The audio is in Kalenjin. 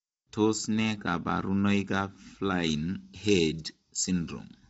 Tos nee koborunoikab Flynn Aird syndrome?